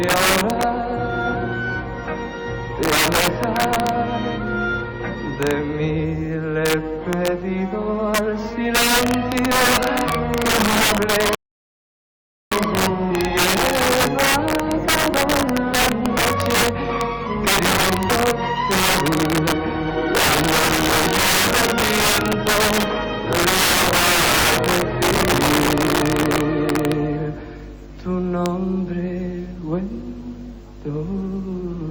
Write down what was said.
Y ahora te alejas de mí le he pedido al silencio que me hable queriendo te oír y al murmullo del viento le he oído decir tu nombre Gwendola.